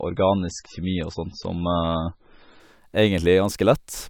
Organisk kjemi og sånn, som egentlig er ganske lett.